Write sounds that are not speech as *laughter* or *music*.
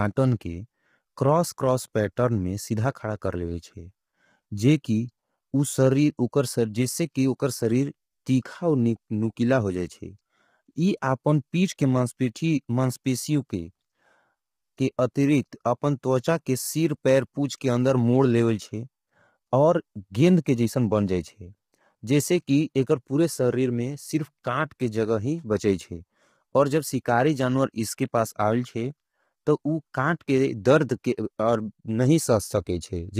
काटन के cross cross pattern में सिधा खाड़ा कर लेवे चे। जे *hesitation* की उ सरीर, उकर सरीर जैसे के उकर सरीर तीखाओ नुकिला हो जैचे। ये आपन पीट के मांस्पेशियों *hesitation* के अतिरिक अपन तवचा के सीर, पैर, पूच के अंदर मोड लेवे चे और गेंद के जैसें बन जैचे। जैसे की एकर पूरे सरीर में सिर्फ काट के जगह ही बचेचे और जब सिकारी जानुवर इसके पास आवल छे तो उकर *hesitation* काट के दर्द के और नहीं सोच सकेचे